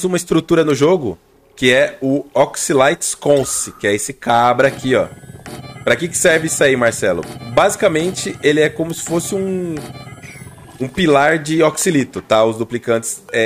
uma estrutura no jogo, que é o Oxylites Conce, que é esse cabra aqui, ó. Pra que, que serve isso aí, Marcelo? Basicamente, ele é como se fosse um, um pilar de oxilito, tá? Os duplicantes é,